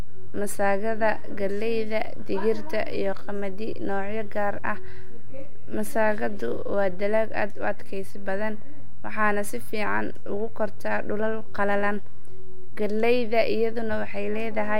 masagada, galleyda, digirta, iyo qamadi noocyo gaar ah ah. Masagadu waa dalag aad u adkaysi badan, waxayna si fiican ugu kortaa dhulal qalalan. Galleyda iyaduna waxay leedahay